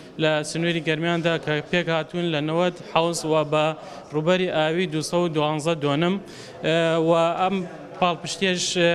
لە سنووری گەرمیاندا کە پێک هاتوون لە 90 حوز و بە ڕوبەری ئاوی 2012 دۆنم و ئەم پاڵپشتێش